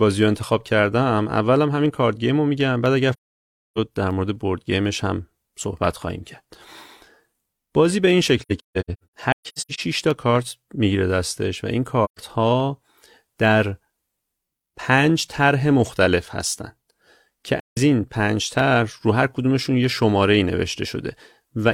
بازی رو انتخاب کردم اولم همین کارد گیم رو میگم بعد اگر شد در مورد بورد گیمش هم صحبت خواهیم کرد بازی به این شکله که هر کسی 6 تا کارت میگیره دستش و این کارت ها در پنج طرح مختلف هستند که از این پنج طرح رو هر کدومشون یه شماره ای نوشته شده و